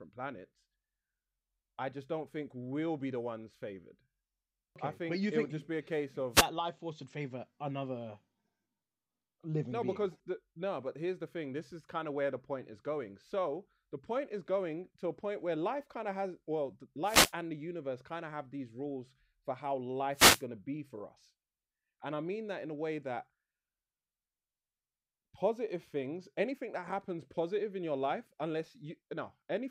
planets. I just don't think we'll be the ones favored. Okay. I think but you it'll just be a case of that life force would favor another living. No, being. because the, no, but here's the thing. This is kind of where the point is going. So the point is going to a point where life kind of has, well, life and the universe kind of have these rules for how life is going to be for us, and I mean that in a way that positive things, anything that happens positive in your life, unless you, no, anything